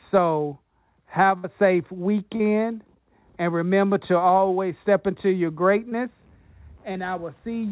So have a safe weekend and remember to always step into your greatness. And I will see